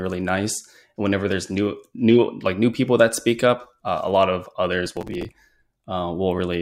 really nice. And whenever there's new new like new people that speak up, uh, a lot of others will be uh, will really